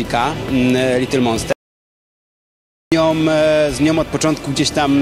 Angelika, mm, Little Monster, nią, z nią od początku gdzieś tam